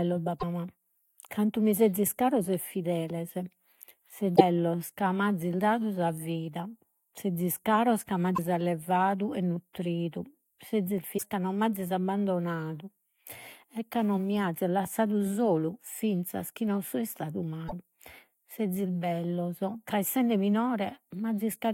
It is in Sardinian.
babbu mama, cantu mi sezis caros e fideles. Sezis bellos ca m'azis dadu sa vida, sezis caros ca m'azis allevadu e nutridu, sezis ca non m'azis abbandonadu e ca no mi azis lassadu solu, finzas chi non so istadu mannu. Sezis bellos ca essende minore m'azis